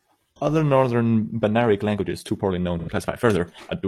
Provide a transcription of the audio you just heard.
Other Northern Bahnaric languages, too poorly known classify further, are